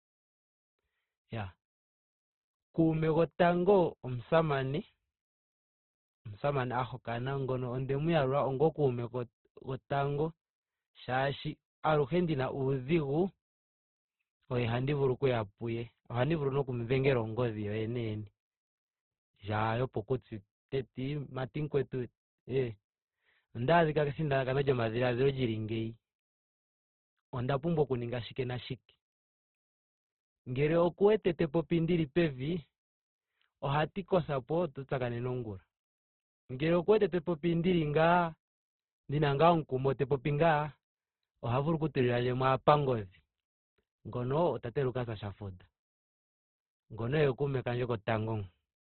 Iyaa kuume gotango omusamane. omusamane a hokana. ngono ondemu yalula onga kuume ko- gotango. shaashi aluhe ndina uudhigu oye handi vulu okuya puye. Ohandi vulu nokumu dhengela ongodhi yoyene yene. Ndjo ashike yopokutsi teti mumati mukwetu. ee ondaadhika kethindakano lyomadhiladhilo lili ngeyi. onda pumbwa oku ninga shike nashike? Ngele oku wete te popi ndili pevi. ohati kothapo tu tsakanene ongula. Ngele oku wete te popi ndili ndina ngaa omukumo te popi ngaa. oha vulu ashike oku tulilandjemo pangodhi. Ngono o tate lukas shafuda. Ngono oye kuume kandje gotango ngo.